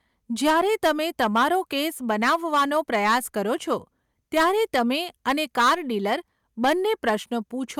જ્યારે તમે તમારો કેસ બનાવવાનો પ્રયાસ કરો છો, ત્યારે તમે અને કાર ડીલર બંને પ્રશ્નો પૂછો